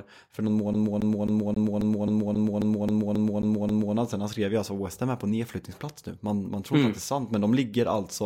för någon månad sedan, han skrev ju alltså West Ham är på nedflyttningsplats nu. Man, man tror mm. att det är sant, men de ligger alltså